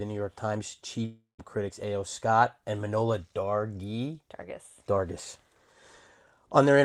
the New York Times chief critics A.O. Scott and Manohla Dargi. Dargis. Dargis. On their